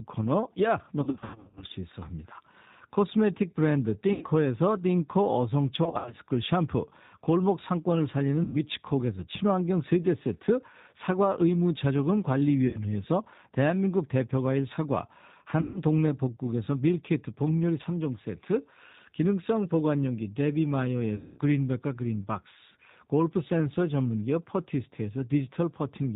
코너 야 너도 반말할 수 있어 합니다. 코스메틱 브랜드 띵코에서 띵코 어성초 아이스쿨 샴푸, 골목 상권을 살리는 위치콕에서 친환경 세제 세트, 사과 의무자조금 관리위원회에서 대한민국 대표과일 사과, 하남 동네 복국에서 밀키트 복요리 3종 세트, 기능성 보관용기 데비마이어에서 그린백과 그린박스, 골프 센서 전문기업 퍼티스트에서 디지털 퍼팅